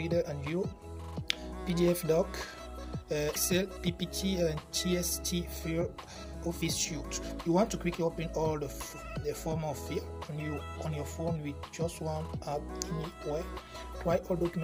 reader and view pdf doc uh, Excel, PPT, and TXT field office suite. You want to quickly open all the, the form of field on you on your phone with just one app anywhere. Try all document